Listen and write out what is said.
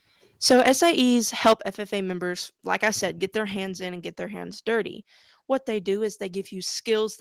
So, SAEs help FFA members, like I said, get their hands in and get their hands dirty. What they do is they give you skills